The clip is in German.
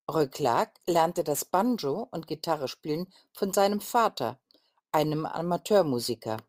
Roy Clark lernte das Banjo- und Gitarre-Spielen von seinem Vater, einem Amateurmusiker.